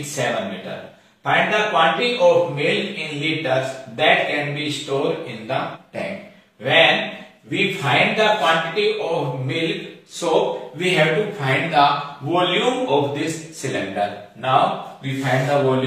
7 meter. Find the quantity of milk in liters that can be stored in the tank. When we find the quantity of milk, so we have to find the volume of this cylinder. Now we find the